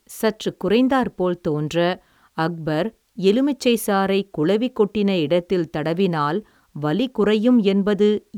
சற்றுக் குறைந்தாற்போல் தோன்ற அக்பர் எலுமிச்சைச் சாறை குளவிக் கொட்டின இடத்தில் தடவினால் வலி குறையும் என்பது